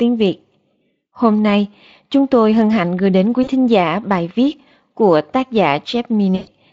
Tiếng Việt. Hôm nay, chúng tôi hân hạnh gửi đến quý thính giả bài viết của tác giả Jeff Minnick